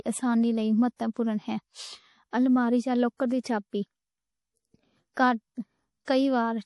الماری چ لوکر دی چابی رکھنی پیندی ہے۔ لوک کئی وار